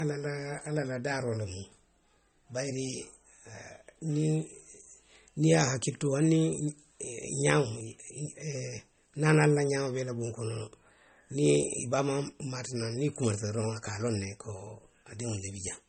Ala la, ala la daaroo lemu. bayiri, niŋ niŋ i ye a hakkilutu hani. iii niŋ naanaŋo la ňaŋo be i la buŋo kono. niŋ i baamaa maata naŋ niŋ i kumata doroŋ i ka a loŋ ne ko a diŋolu le bi jaŋ.,